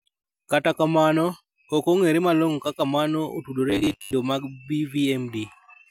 Kata kamano, ok ong'ere malong'o kaka mano otudore gi kido mag BVMD.